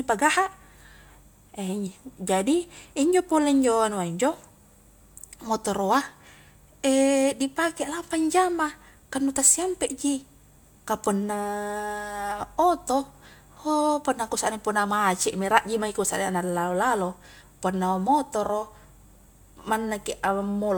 nipagaha, jadi injo pole njo anua njo, motoroa, dipake lampa njama, kah nu tassiampe ji, kah punna oto, hoo punna kusarring punna macetmi rajjing maki lalo-lalo, punna motoro mannaki ammolong